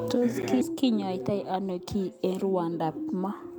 kinyoitoi ano kii eng rwondo ab moo?